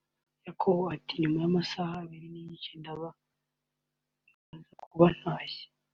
Yakobo ati nyuma y'amasaha abiri n'igice ndaza kuba ntashye